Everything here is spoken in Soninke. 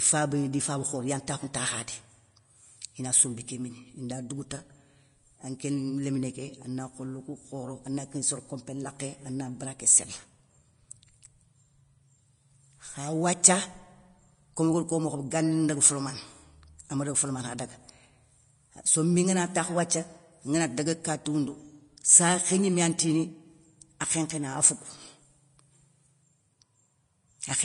Ifabani di faba khor iya ntakhounou takhadé, ina sombi ké mini, inda dougouta anké lémné ké ana kholo kou khoro ana kigna sor kompé lakhé ana bara ké séla. Kha wathia, komi ogar ko mokhobé, gani ndaga folamané, ama daga folamané adaga, sombi ngana takhou wathia anganati daga kati woundou, sakhé gniméyantini, akhénkhéna a fogou,